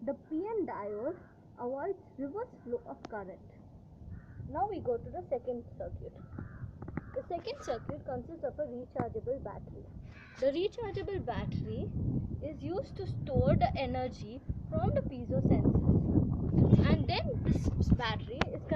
The PN diode avoids reverse flow of current. Now we go to the second circuit. The second circuit consists of a rechargeable battery. The rechargeable battery is used to store the energy from the piezo sensors. And then this battery is